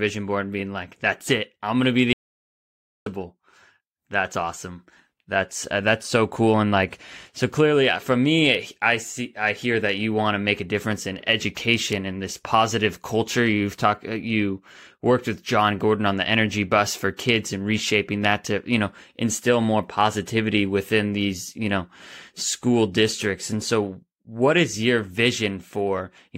vision board and being like, "That's it. I'm going to be the principal." That's awesome. That's uh, that's so cool and like so clearly uh, for me I see I hear that you want to make a difference in education and this positive culture you've talked uh, you worked with Jon Gordon on the energy bus for kids and reshaping that to you know instill more positivity within these you know school districts and so what is your vision for you